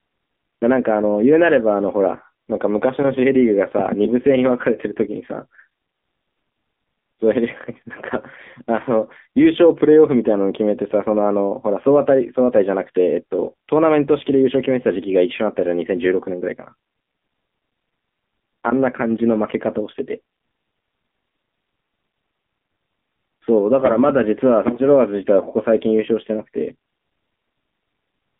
なんかあの、言うなればあの、ほら、なんか昔の J リーグがさ、二部制に分かれてる時にさ、そういうなんか、あの、優勝プレーオフみたいなのを決めてさ、そのあの、ほら、総当たり、総当たりじゃなくて、えっと、トーナメント式で優勝決めてた時期が一緒になったじゃん、2016年ぐらいかな。あんな感じの負け方をしてて。そう、だからまだ実はサンチロワーズ自体はここ最近優勝してなくて、